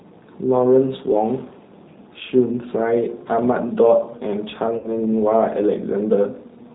Lawrence Wong Shyun Tsai Ahmad Daud and Chan Meng Wah Alexander